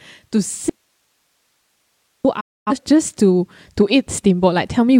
to sit two hours just to to eat steamboat? Like tell me